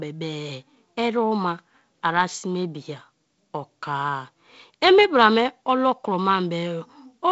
be be ereba ari sme biya oko-a, i me bra me olo kroma be-e o